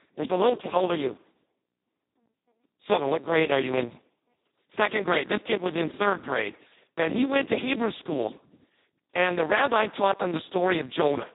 There's a little kid, how old are you? Seven. What grade are you in? Second grade. This kid was in third grade. And he went to Hebrew school, and the rabbi taught them the story of Jonah.